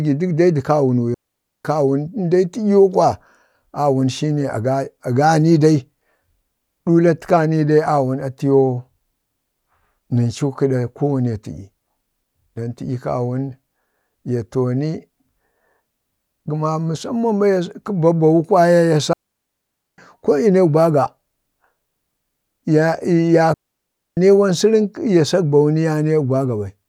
gi dək kawunu yau, ən dee tiɗyi you kwaya, awun shine agani dai, ii ɗulat kani dai awun atiyoo nən cu kəɗa ko wane taɗyi. don taɗyak kawun ya too ni, gəma məsamman ɓa kə ba bawu kwaya ya ko ya nee akuk baga ya, nee iiwan sərən, ya sak bawu ni ya nee akuk baga bai,